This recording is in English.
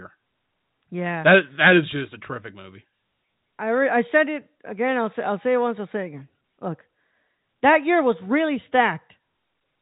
Yeah. That that is just a terrific movie. I re- I said it again. I'll say I'll say it once. I'll say it again. Look, that year was really stacked